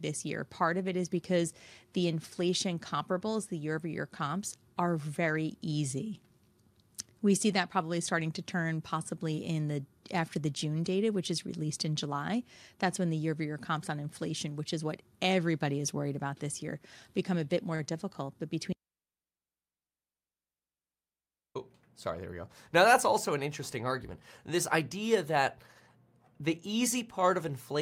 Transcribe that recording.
this year. Part of it is because the inflation comparables, the year over year comps, are very easy. We see that probably starting to turn possibly in the after the June data, which is released in July. That's when the year over year comps on inflation, which is what everybody is worried about this year, become a bit more difficult. But between oh, Sorry, there we go. Now, that's also an interesting argument. This idea that the easy part of